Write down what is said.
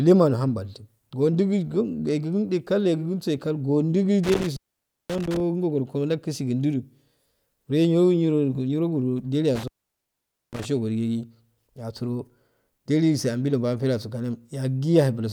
nohalu baltu gondugi megun ya eh kall mesuhe kal gondugu nandow gu gobo ndawkusi ndilu wure niro niro gu gur duwyago maghigudi ah asuro dilu su ambil so bahum faidda so kaniya yagiyaha buloso